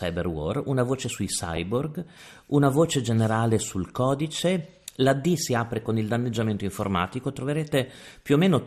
cyberwar, una voce sui cyborg, una voce generale sul codice. La D si apre con il danneggiamento informatico, troverete più o meno